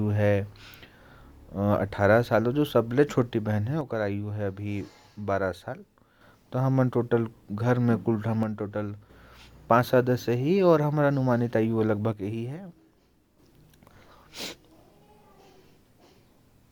है अठारह साल। आऊ सबले छोटे मोर बहिन के आयु है ग्यारह साल।